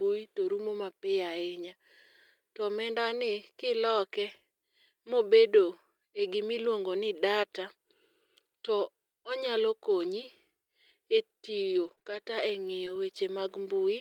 mbui to rumo mapiyo ahinya to omenda ni kiloke mobedo gimiluongo ni data . To onyalo konyi e tiyo kata e ng'iyo weche mag mbui